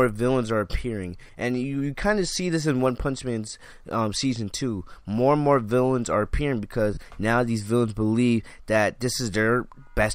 villains are appearing. And you, you kind of see this in One Punch Man's um, season 2. More and more villains are appearing because now these villains believe that this is their best